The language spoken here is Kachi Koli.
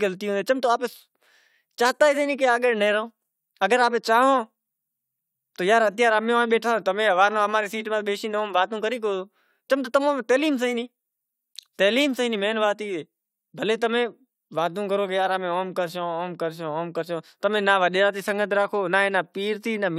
یار امیں اوم کرسوں تمیں کے وڈیراں کن